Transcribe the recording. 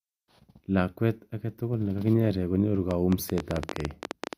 Lakwet ake tugul ne kakinyere konyoru kaumset ab kei.